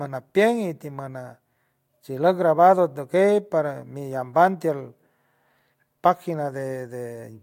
mona piet itimana shilok grabado adokey para mi lambaim ti pagina de